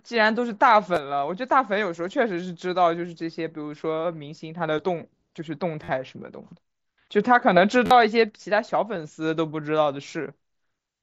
既然都是大粉了，我觉得大粉有时候确实是知道，就是这些，比如说明星他的动，就是动态什么东西就他可能知道一些其他小粉丝都不知道的事。